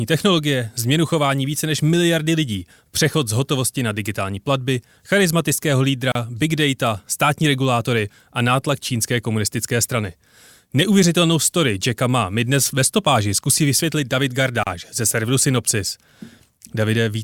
technologie, změnu chování více než miliardy lidí, přechod z hotovosti na digitální platby, charismatického lídra, big data, státní regulátory a nátlak čínské komunistické strany. Neuvěřitelnou story Jacka má mi dnes ve stopáži zkusí vysvětlit David Gardáš ze serveru Synopsis. Davide,